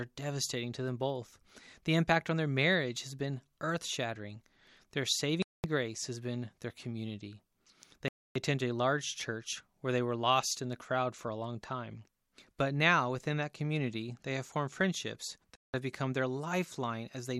are devastating to them both. The impact on their marriage has been earth shattering. Their saving grace has been their community. They attend a large church where they were lost in the crowd for a long time. But now, within that community, they have formed friendships that have become their lifeline as they